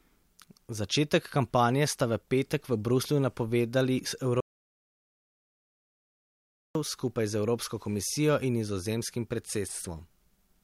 Začetek kampanje sta v petek v Bruslju napovedali Evropska delu skupaj z Evropsko komisijo in nizozemskim predsedstvom.